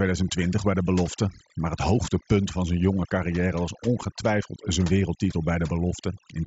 2020 bij de belofte. Maar het hoogtepunt van zijn jonge carrière was ongetwijfeld zijn wereldtitel bij de belofte in